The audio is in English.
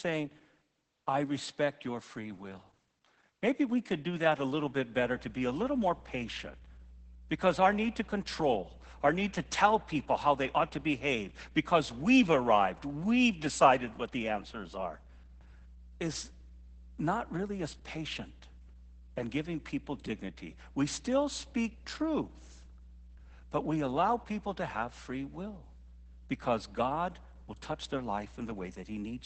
saying, I respect your free will. Maybe we could do that a little bit better to be a little more patient because our need to control, our need to tell people how they ought to behave, because we've arrived, we've decided what the answers are, is not really as patient and giving people dignity. We still speak truth, but we allow people to have free will because God will touch their life in the way that He needs